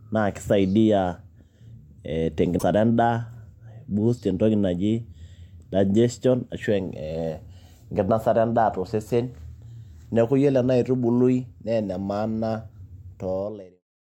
naa kisaidiyia tenkinosata endaa ibust entoki naji digestion ashu enkinasata endaa tosesen neeku yiolo ena aitubului naa ene maana toolairemok